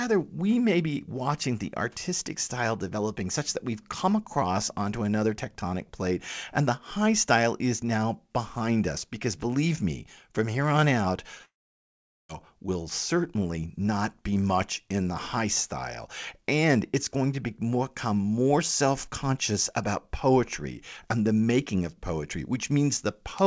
rather we may be watching the artistic style developing such that we've come across onto another tectonic plate and the high style is now behind us. Because believe me, from here on out, will certainly not be much in the high style. And it's going to become more self conscious about poetry and the making of poetry, which means the